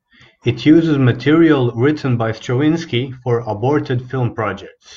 It uses material written by Stravinsky for aborted film projects.